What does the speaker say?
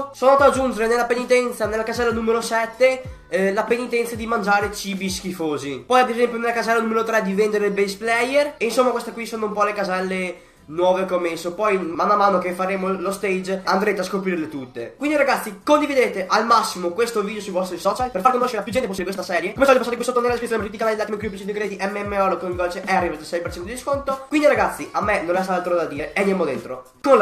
sono andato ad aggiungere nella penitenza nella casella numero 7 eh, la penitenza di mangiare cibi schifosi. Poi ad esempio nella casella numero 3 di vendere il base player. E insomma queste qui sono un po' le caselle nuove che ho messo Poi mano a mano che faremo lo stage andrete a scoprirle tutte Quindi ragazzi condividete al massimo questo video sui vostri social Per far conoscere a più gente possibile questa serie Come solito passate qui sotto nella descrizione per tutti i canali dell'Atman Crew Più siti crediti MMO con Golce e arrivate 6% di sconto Quindi ragazzi a me non resta altro da dire e andiamo dentro con